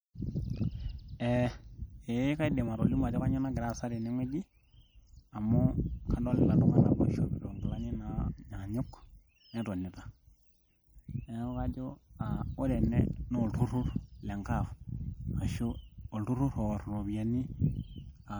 eh, ee kaidim atolimu ajo kanyioo nagira aasa tenewueji amu kadolita iltung'anak oishopito inkilani nanyaanyuk netonita neeku kajo ore ele naa olturrur le NGAAF ashu olturrur oworr iropiyiani